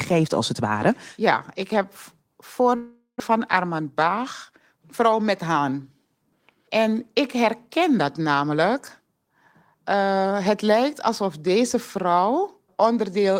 geeft, als het ware? Ja, ik heb voor van Armand Baag, Vrouw met Haan. En ik herken dat namelijk. Eh, het lijkt alsof deze vrouw onderdeel